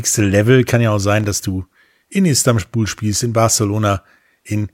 nächste Level kann ja auch sein, dass du in Istanbul spielst, in Barcelona, in